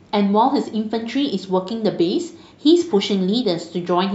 and while his infantry is working the base he's pushing leaders to join